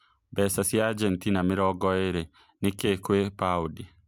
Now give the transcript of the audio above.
mbeca cia Ajentina mirongo ĩrĩ nĩ kĩ gwĩ paũndi